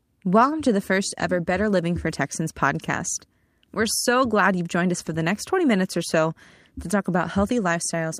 Welcome to the first ever Better Living for Texans podcast. We're so glad you've joined us for the next 20 minutes or so to talk about healthy lifestyles